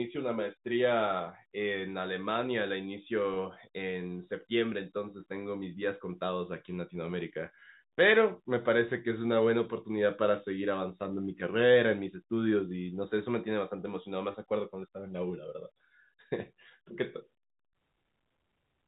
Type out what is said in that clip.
inicio una maestría en Alemania, la inicio en septiembre, entonces tengo mis días contados aquí en Latinoamérica. Pero me parece que es una buena oportunidad para seguir avanzando en mi carrera, en mis estudios, y no sé, eso me tiene bastante emocionado. Más acuerdo cuando estaba en la U, la verdad. ¿Tú qué tal?